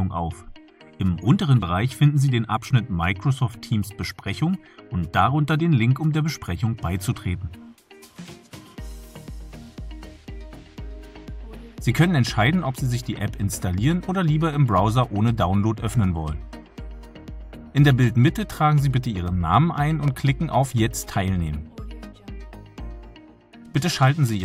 auf. Im unteren Bereich finden Sie den Abschnitt Microsoft Teams Besprechung und darunter den Link, um der Besprechung beizutreten. Sie können entscheiden, ob Sie sich die App installieren oder lieber im Browser ohne Download öffnen wollen. In der Bildmitte tragen Sie bitte Ihren Namen ein und klicken auf Jetzt teilnehmen. Bitte schalten Sie Ihr